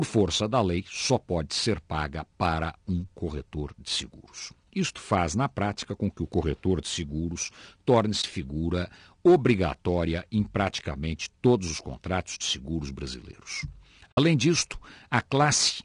força da lei, só pode ser paga para um corretor de seguros. Isto faz, na prática, com que o corretor de seguros torne-se figura obrigatória em praticamente todos os contratos de seguros brasileiros. Além disto, a classe,